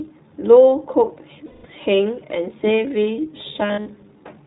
Loh Kok Heng and Se Ve